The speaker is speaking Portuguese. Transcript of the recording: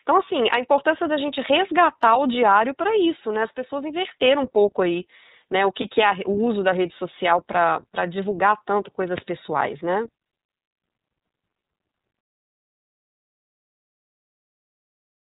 Então, assim, a importância da gente resgatar o diário para isso, né? As pessoas inverteram um pouco aí, né? O que que é a- o uso da rede social para para divulgar tanto coisas pessoais, né?